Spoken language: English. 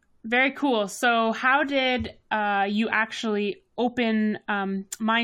Very cool. So, how did uh, you actually open um, Mind